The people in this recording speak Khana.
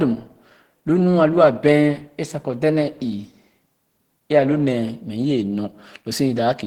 dum lu lu a lu a bɛɛ a sa kɔ dèdèn ü é a lo nee mɛ iye nɔr lo sor m i dap